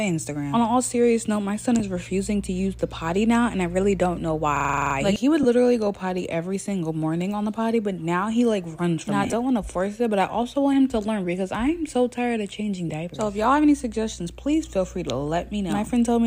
Instagram. On an all serious note, my son is refusing to use the potty now, and I really don't know why. Like, he would literally go potty every single morning on the potty, but now he, like, runs from and it. I don't want to force it, but I also want him to learn because I am so tired of changing diapers. So if y'all have any suggestions, please feel free to let me know. My friend told me